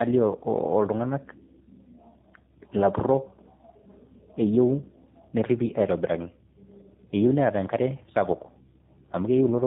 imali ooltung'anak, ilapurrok, eyieu nerripi aitobiraki. Eyieu enkare sapuk, amu keyieu kulo